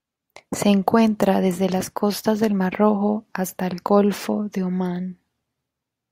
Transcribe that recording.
Se encuentra desde las costas del Mar Rojo hasta el Golfo de Omán.